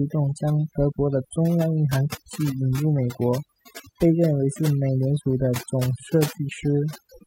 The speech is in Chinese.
动将德国的中央银行体系引入美国，被认为是美联储的“总设计师”。